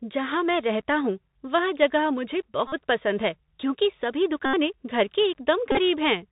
जहाँ मैं रहता हूँ वह जगह मुझे बहुत पसंद है क्योंकि सभी दुकानें घर के एकदम करीब हैं।